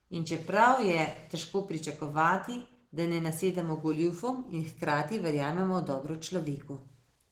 In čeprav je težko pričakovati, da ne nasedamo goljufom in hkrati verjamemo v dobro v človeku.